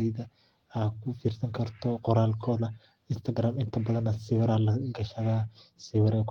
iyo dadka caanka ah sawirradooda iyo qoraaladooda ka daawadaan. Waxaa kaloo aad ku dhigi kartaa